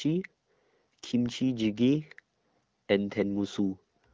Kimchi Jjigae and Tenmusu